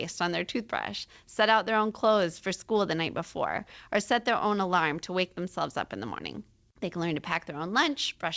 on their toothbrush, set out their own clothes for school the night before, or set their own alarm to wake themselves up in the morning. They can learn to pack their own lunch, brush